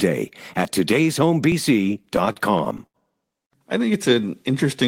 today at today'shomebc.com. I think it's an interesting